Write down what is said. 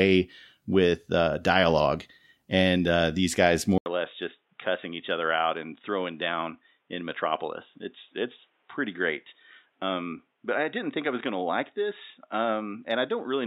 way with uh, dialogue. And uh, these guys more or less just cussing each other out and throwing down in Metropolis. It's it's pretty great. Um, but I didn't think I was going to like this, um, and I don't really